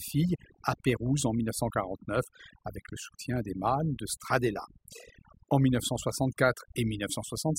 Fille à Pérouse en 1949 avec le soutien des mânes de Stradella en 1964 et 1965,